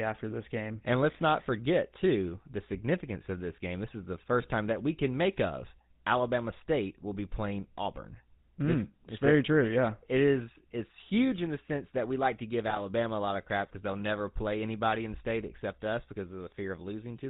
after this game. And let's not forget too the significance of this game. This is the first time that we can make of Alabama State will be playing Auburn. This, mm, it's very it, true. Yeah, it is. It's huge in the sense that we like to give Alabama a lot of crap because they'll never play anybody in the state except us because of the fear of losing to